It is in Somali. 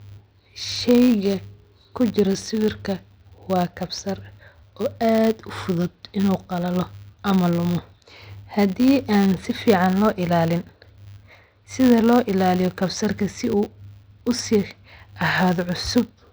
Sheyga kujira sawirka waa kabsar oo aad u fudud inu qalalo ama lumo. Hadii aan si fican loo ilaalin sida loo ilaaliyo kabsarka si u si ahaado cusub